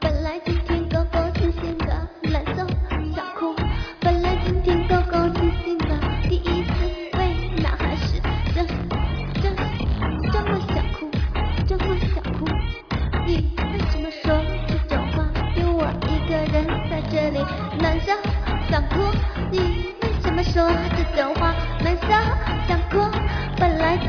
这里难受想哭，你为什么说这种话？难受想哭，本来